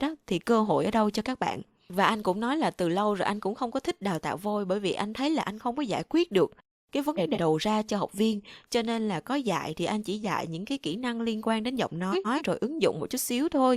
đó thì cơ hội ở đâu cho các bạn? Và anh cũng nói là từ lâu rồi anh cũng không có thích đào tạo voi bởi vì anh thấy là anh không có giải quyết được cái vấn đề đầu ra cho học viên cho nên là có dạy thì anh chỉ dạy những cái kỹ năng liên quan đến giọng nói rồi ứng dụng một chút xíu thôi